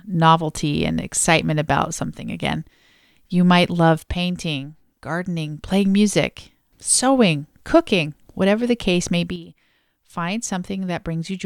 novelty and excitement about something again. You might love painting, gardening, playing music, sewing, cooking, whatever the case may be. Find something that brings you